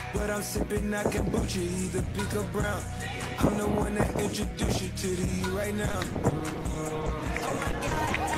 But I'm sipping that kombucha, either pink or brown. I'm the one that introduced you to the you right now.